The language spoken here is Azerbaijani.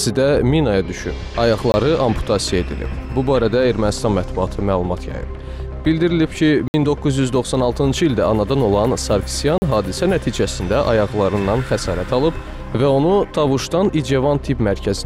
ərazidə minaya düşüb. Ayaqları amputasiya edilib. Bu barədə Ermənistan mətbuatı məlumat yayıb. Bildirilib ki, 1996-cı ildə anadan olan Sarkisyan hadisə nəticəsində ayaqlarından xəsarət alıb və onu Tavuşdan İcevan tibb mərkəzinə